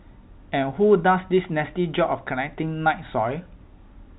and who does this nasty job of collecting night soil